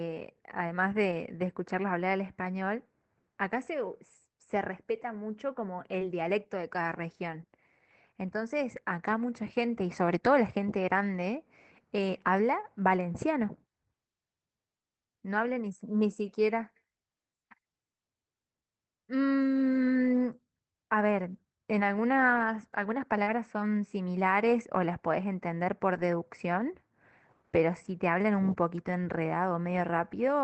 que además de, de escucharlos hablar el español, acá se, u- se respeta mucho como el dialecto de cada región. Entonces, acá mucha gente, y sobre todo la gente grande, eh, habla valenciano. No habla ni, si- ni siquiera... Mm, a ver, en algunas, algunas palabras son similares o las podés entender por deducción, Pero si te hablan un poquito enredado, medio rápido,